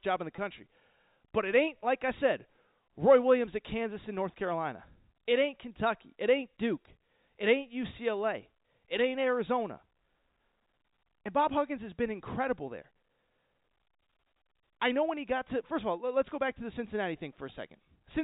job in the country. But it ain't, like I said, Roy Williams at Kansas and North Carolina. It ain't Kentucky. It ain't Duke. It ain't UCLA. It ain't Arizona. And Bob Huggins has been incredible there. I know when he got to, first of all, let's go back to the Cincinnati thing for a second.